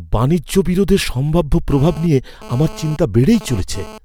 বাণিজ্য বিরোধের সম্ভাব্য প্রভাব নিয়ে আমার চিন্তা বেড়েই চলেছে।